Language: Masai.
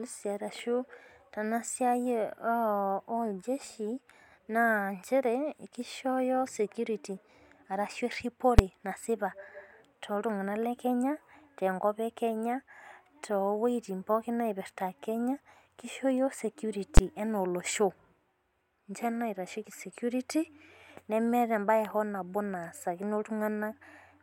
arashu tena siai oo il jeshi naa nchere kishoyo security arashu eripore nasipa too iltung'ana le Kenya te nkop ee Kenya too wejitin pookin naipirta Kenya kisho iyiok security anaa olosho. Ninche loitasheki security neemeta hoo ebae nabo naasakino iltung'ana